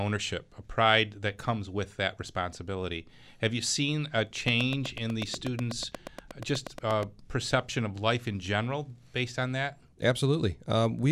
ownership, a pride that comes with that responsibility. Have you seen a change in the students' just uh, perception of life in general based on that? Absolutely. Um, we've